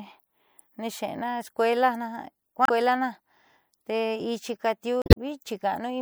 xe'ena escuela kua'ana escuelana tee ichi kaatiu viichi ka'anu